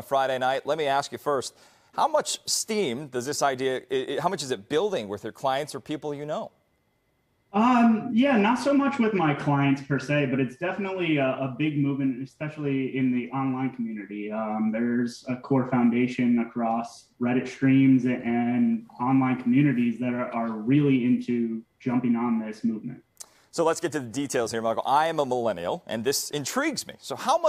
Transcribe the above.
a Friday night. Let me ask you first. How much steam does this idea, how much is it building with your clients or people you know? Um, yeah, not so much with my clients per se, but it's definitely a, a big movement, especially in the online community. Um, there's a core foundation across Reddit streams and online communities that are, are really into jumping on this movement. So let's get to the details here, Michael. I am a millennial, and this intrigues me. So, how